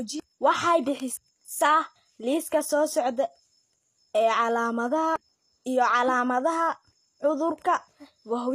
waxay bixisaa liiska soo socda ee calaamadaha iyo calaamadaha cudurka